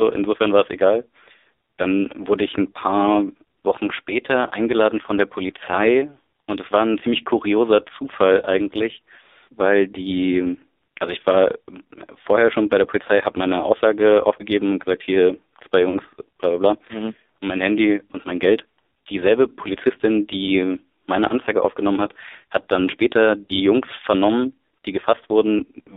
insofern war es egal. Dann wurde ich ein paar Wochen später eingeladen von der Polizei und es war ein ziemlich kurioser Zufall eigentlich, weil die, also ich war vorher schon bei der Polizei, habe meine Aussage aufgegeben und gesagt, hier zwei Jungs, bla bla bla, mhm. und mein Handy und mein Geld. Dieselbe Polizistin, die meine Anzeige aufgenommen hat, hat dann später die Jungs vernommen, die gefasst wurden,